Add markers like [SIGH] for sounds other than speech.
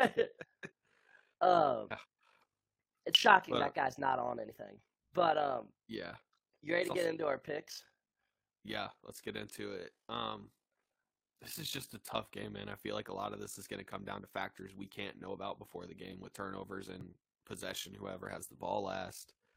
[LAUGHS] um, it's shocking well, that guy's not on anything. But um, yeah, you ready to get also, into our picks? Yeah, let's get into it. Um, this is just a tough game, man. I feel like a lot of this is going to come down to factors we can't know about before the game with turnovers and possession. Whoever has the ball last,